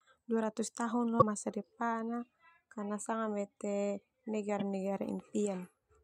Dua ratus tahun lo masa depan ah, karena sanga mete negara- negara impian.